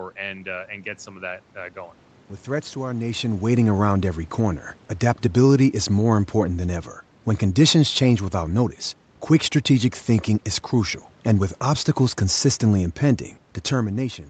and uh, and get some of that uh, going. With threats to our nation waiting around every corner, adaptability is more important than ever. When conditions change without notice, quick strategic thinking is crucial. And with obstacles consistently impending, determination